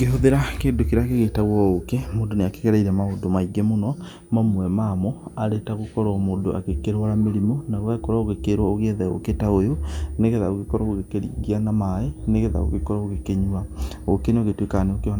Ngĩhũthĩra kĩndũ kĩrĩa gĩgĩĩtagwo ũkĩ, mũndũ nĩ akĩgereire maũndũ maingĩ mũno, mamwe mamo, arĩ ta gũkorwo mũndũ agĩkĩrũara mĩrimũ na ũgakorwo ũgĩkĩĩrwo ũgĩethge ũkĩ ta ũyũ, nĩgetha ũgĩkorwo ũgĩkĩringia na maaĩ, nĩgetha ũgĩkorwo ũgĩkĩnyua. Ũkĩ nĩ ũgĩtuĩkaga nĩ